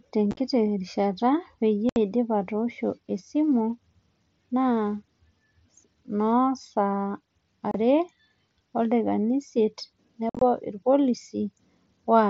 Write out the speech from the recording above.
tenkiti rishata peyie idip atoosho esimu aa noo saa20.08 nebau irpolisi